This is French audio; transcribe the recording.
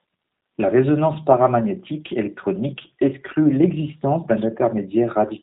La résonance paramagnétique électronique exclut l'existence d'un intermédiaire radical.